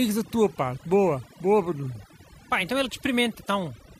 amigo da tua parte. Boa. Boa, Bruno. Pá, então ele que experimenta, então.